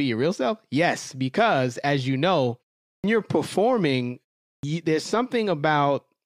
your real self? Yes, because as you know, you're performing, you, there's something about